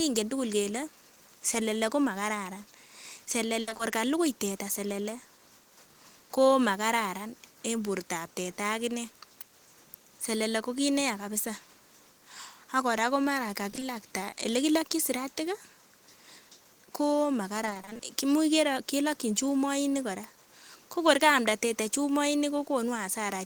kingen tugul kele selele komakararan selele kor kalugui teta selele komakararan en bortab teta ak inee. Selele ko kit neya kabisa ak kora ko mara kakilakta, elekilokyin siratik ih komakararan kimuch kelokyin chumoinik kora ko kor kaamda teta chumoinik ko kokonu hasara